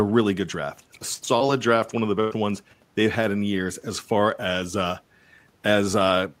really good draft. A solid draft, one of the best ones they've had in years as far as uh as uh